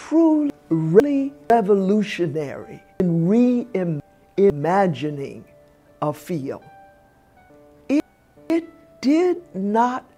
truly revolutionary in reimagining a field, it did not,